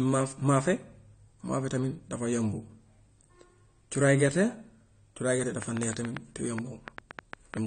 maaf maafe, maafe tamit dafa yomb, cuuraay gerte, cuuraay gerte dafa neex tamit te yomb moom